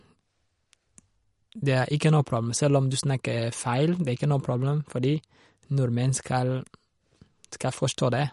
Det er ikke noe problem, selv om du snakker feil, det er ikke noe problem, fordi nordmenn skal skal forstå det.